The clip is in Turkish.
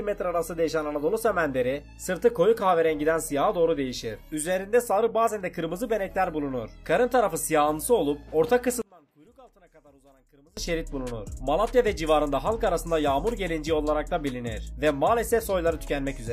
arası değişen Anadolu semenderi, sırtı koyu kahverengiden siyaha doğru değişir. Üzerinde sarı bazen de kırmızı benekler bulunur. Karın tarafı siyahımsı olup orta kısımdan kuyruk altına kadar uzanan kırmızı şerit bulunur. Malatya ve civarında halk arasında yağmur gelinci olarak da bilinir ve maalesef soyları tükenmek üzere.